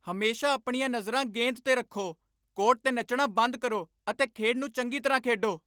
ਹਮੇਸ਼ਾ ਆਪਣੀਆਂ ਨਜ਼ਰਾਂ ਗੇਂਦ 'ਤੇ ਰੱਖੋ! ਕੋਰਟ 'ਤੇ ਨੱਚਣਾ ਬੰਦ ਕਰੋ ਅਤੇ ਖੇਡ ਨੂੰ ਚੰਗੀ ਤਰ੍ਹਾਂ ਖੇਡੋ।